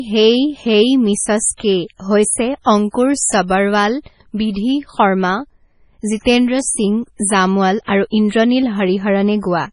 হেই hey miss কে হৈছে অংকুৰ ছবৰৱাল, বিধি শৰ্মা, জীতেন্দ্ৰ সিং জামৱাল আৰু ইন্দ্ৰনীল হৰিহৰণে গোৱা